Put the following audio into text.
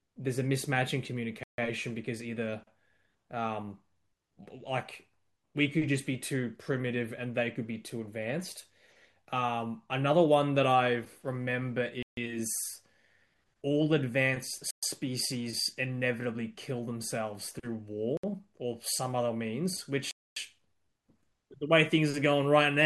there's a mismatch in communication because either um, like we could just be too primitive and they could be too advanced. Um, another one that I remember is all advanced species inevitably kill themselves through war or some other means, which the way things are going right